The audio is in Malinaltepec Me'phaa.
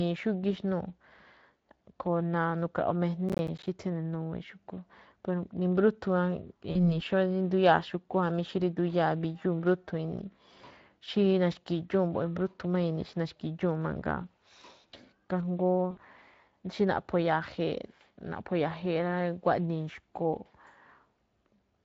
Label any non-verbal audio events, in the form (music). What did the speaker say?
xúgíí xnúu̱. A̱ꞌkhue̱n nu̱rka̱ꞌo mijnée̱ xí tsíne nuwii̱n xu̱kú, i̱mbrúthun xó nduyáa̱ xu̱kú jamí xí nduyáa̱ mbi̱yú, (noise) i̱mbrúthun ini̱i̱. Xí naxki̱dxúu̱n i̱mbrúthun máꞌ ini̱i̱, xí na̱xki̱dxúu̱n mangaa. Kajngó xí naꞌpho̱ ya̱je̱e̱, naꞌpho̱ ya̱je̱e̱ rá, guaꞌdii̱n xkoo̱ꞌ.